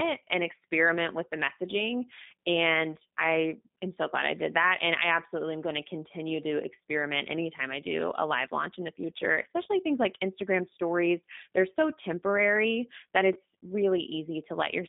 it and experiment with the messaging. And I am so glad I did that. And I absolutely am going to continue to experiment anytime I do a live launch in the future, especially things like Instagram stories. They're so temporary that it's really easy to let